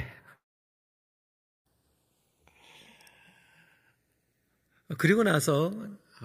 그리고 나서